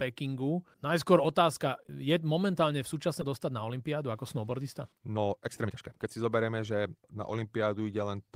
Pekingu. Najskôr otázka, je momentálne v súčasnej dostať na Olympiádu ako snowboardista? No, extrémne ťažké. Keď si zoberieme, že na Olympiádu ide len